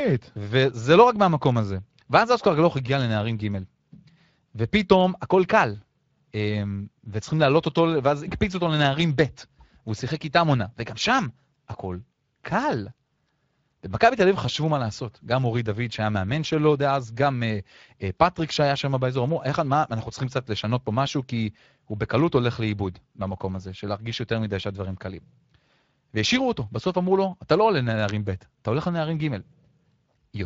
וזה לא רק מהמקום הזה. ואז אסקר גלוך הגיע לנערים ג' ופתאום הכל קל. אמ, וצריכים להעלות אותו, ואז הקפיצו אותו לנערים ב', והוא שיחק איתם עונה. וגם שם, הכל קל. במכבי תל אביב חשבו מה לעשות. גם אורי דוד, שהיה מאמן שלו דאז, גם אה, אה, פטריק שהיה שם באזור, אמרו, איך, מה, אנחנו צריכים קצת לשנות פה משהו, כי הוא בקלות הולך לאיבוד במקום הזה, של להרגיש יותר מדי שהדברים קלים. והשאירו אותו. בסוף אמרו לו, אתה לא עולה לנערים ב', אתה הולך לנערים ג'.